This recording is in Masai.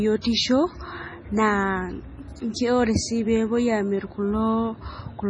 biotisho naa ke ore sii peepuo amirr kulo